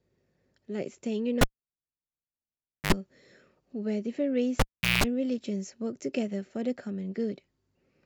like staying united where different races and religions work together for the common good